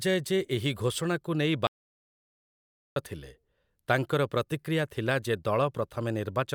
ଯେ ଏହି ଘୋଷଣାକୁ ନେଇ ଥିଲେ, ତାଙ୍କର ପ୍ରତିକ୍ରିୟା ଥିଲା ଯେ ଦଳ ପ୍ରଥମେ ନିର୍ବାଚନ